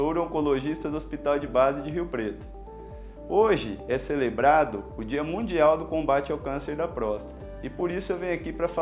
oncologista do Hospital de Base de Rio Preto. Hoje é celebrado o Dia Mundial do Combate ao Câncer da Próstata e por isso eu venho aqui para falar